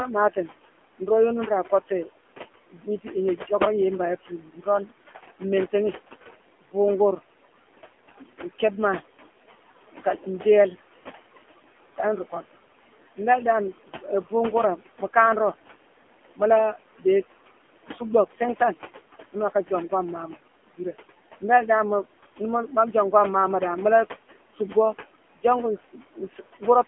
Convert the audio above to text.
imaatima, nroog yooni nraa kottii-igniiti- ignooju- ithiockara yééye mbangh ifuuni. Nroog nruu-mmiintéghi, buugu wuur, kéép mhaa. nkaale-ndééle, nakana nruu kottu. Mbéélé dan-é-é-buugu wuura, mu kanro, mu laa dhéye suuckbo siinghtane nii mu lacka jongo an maama bhiiré. Mbéélé dan mu nii mu-nii-mu maa jongo an mhaama dan, mu la suuckbo, jongu nsii- nsii- wuuratoo